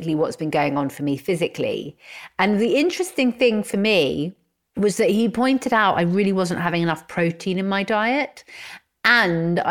what's been going on for me physically. And the interesting thing for me was that he pointed out I really wasn't having enough protein in my diet and I